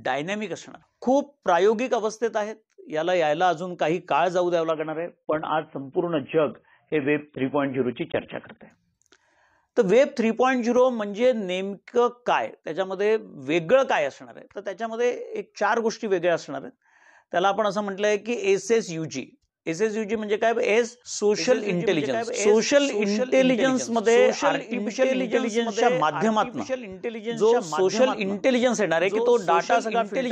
dynamic असणार खूप प्रायोगिक अवस्थेत आहेत याला यायला अजून काही काळ जाऊ द्यावं लागणार आहे पण आज संपूर्ण जग हे वेब थ्री पॉईंट झिरोची चर्चा करत आहे तर वेब थ्री पॉईंट झिरो म्हणजे नेमकं काय त्याच्यामध्ये वेगळं काय असणार आहे तर त्याच्यामध्ये एक चार गोष्टी वेगळ्या असणार आहेत त्याला आपण असं म्हटलं आहे की S S U G S S U G म्हणजे काय एस सोशल इंटेलिजन्स सोशल इंटेलिजन्समध्ये आर्टिफिशियल इंटेलिजन्सच्या माध्यमातून जो सोशल इंटेलिजन्स येणार आहे की तो डाटा सगळा फिल्टर